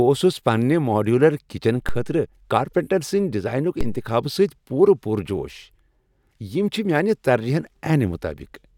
اوسُس پننہ modular kitchen خٲطرٕ کارپینٹر سٕندۍ ڈیزائنک انتخابہ سۭتۍ پورٕ پرجوش۔ یم چھ میانہ ترجیحن عین مطابق۔